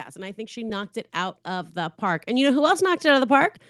and I think she knocked it out of the park. And you know who else knocked it out of the park?